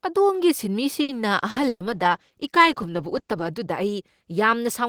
ꯑꯗꯣꯝꯒꯤ ꯁꯤꯟꯃꯤꯁꯤꯡꯅ ꯑꯍꯜ ꯑꯃꯗ ꯏꯀꯥꯏꯈꯨꯝꯅꯕ ꯎꯠꯇꯕ ꯑꯗꯨꯗ ꯑꯩ ꯌꯥꯝꯅ